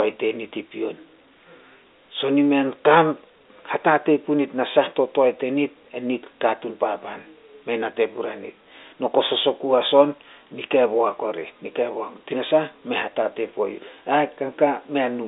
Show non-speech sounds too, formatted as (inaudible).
toae tenit i pion. Son i mei a (unintelligible) hatatei punit nasah to toae tenit, enit o katuun papan, mei nate puria nit. No kosos oku as on, nika boak orih- nika boak. (unintelligible) Tinasah, mei hatatei puo youh, ain kanka, mei nu